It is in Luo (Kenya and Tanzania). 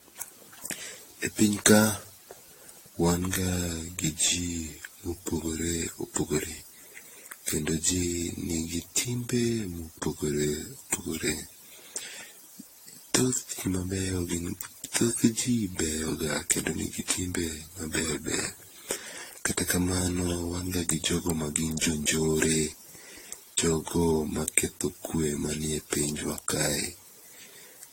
E pinyka wan ga gi ji mopogore opogore kendo ji nigi timbe mopogore opogore. Thoth ji mabeyo gin thoth ji beyoga kendo nigi timbe mabeyo beyo, kata kamano wan ga gi joo magin jo njore, jogo maketho kwe man e pinywa.